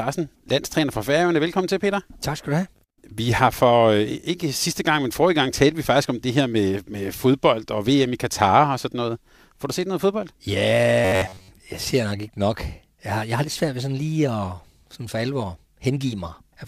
Larsen, landstræner for Færøerne. Velkommen til, Peter. Tak skal du have. Vi har for, øh, ikke sidste gang, men forrige gang, talte vi faktisk om det her med, med fodbold og VM i Katar og sådan noget. Får du set noget fodbold? Ja, yeah jeg ser nok ikke nok. Jeg har, jeg har lidt svært ved sådan lige at sådan for alvor hengive mig af